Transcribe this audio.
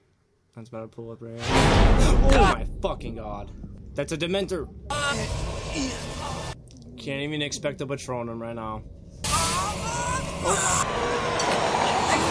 That's about to pull up right now. Oh my fucking god. That's a Dementor. Can't even expect a Patronum right now.